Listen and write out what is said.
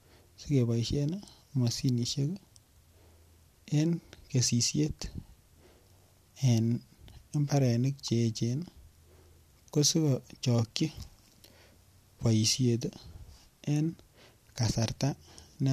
sikeboishen en kesisiet en imbarenik che echen ko sikochokyi boishet en kasarta